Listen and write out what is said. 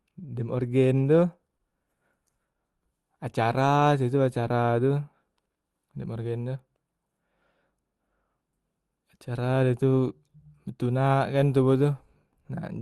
dem orgen tu acara se tu acara tu dem orgen tu, acara de tu betunak kan toboh tu, nah